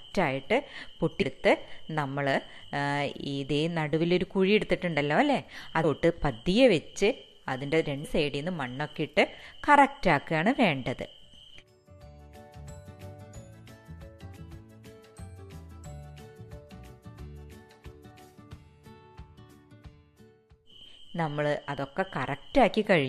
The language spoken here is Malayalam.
കറക്റ്റായിട്ട് പൊട്ടിച്ചെടുത്ത് നമ്മൾ ഇതേ നടുവിലൊരു കുഴി എടുത്തിട്ടുണ്ടല്ലോ അല്ലേ അതിലോട്ട് പതിയെ വെച്ച് അതിൻ്റെ രണ്ട് സൈഡിൽ നിന്ന് മണ്ണൊക്കെ ഇട്ട് കറക്റ്റാക്കുകയാണ് വേണ്ടത് നമ്മൾ അതൊക്കെ കറക്റ്റാക്കി